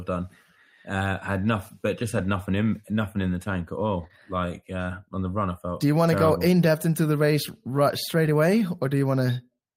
done. Uh, had nothing, but just had nothing in nothing in the tank at all. Like uh, on the run, I felt. Do you want to go in depth into the race right straight away, or do you want to?